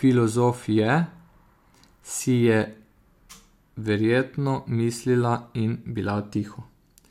Filozof je, si je verjetno mislila in bila tiho.